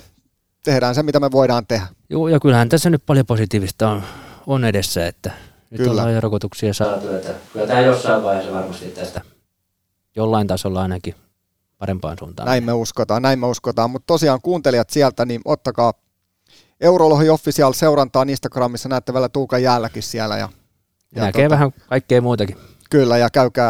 tehdään se, mitä me voidaan tehdä. Joo, ja kyllähän tässä nyt paljon positiivista on, on edessä, että nyt kyllä. ollaan jo rokotuksia saatu, että kyllä tämä jossain vaiheessa varmasti tästä jollain tasolla ainakin parempaan suuntaan. Näin me uskotaan, näin me uskotaan, mutta tosiaan kuuntelijat sieltä, niin ottakaa Eurolohi Official seurantaa Instagramissa, näette vielä Tuukan jäälläkin siellä. Ja, ja Näkee tuota, vähän kaikkea muutakin. Kyllä, ja käykää